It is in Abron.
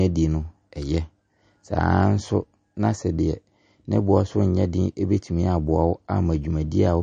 adi no, ɛyɛ. Saa nso na sɛ deɛ ne boɔ nso nyɛ den bɛtumi aboa wo ama dwumadie a wo